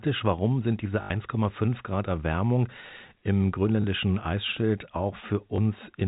Warum sind diese 1,5 Grad Erwärmung im grönländischen Eisschild auch für uns in